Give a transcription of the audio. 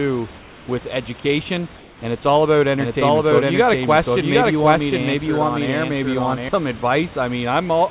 do with education, and it's all about entertainment. So if you got a question, maybe you want me to answer it on air. Maybe you want some advice. I mean, I'm all,